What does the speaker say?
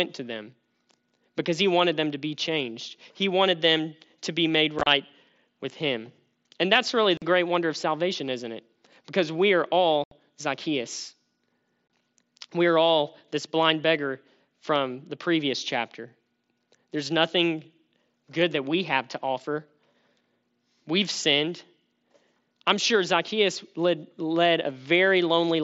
went to them because he wanted them to be changed. He wanted them to be made right with him. And that's really the great wonder of salvation, isn't it? Because we are all Zacchaeus. We are all this blind beggar from the previous chapter. There's nothing good that we have to offer. We've sinned. I'm sure Zacchaeus led, led a very lonely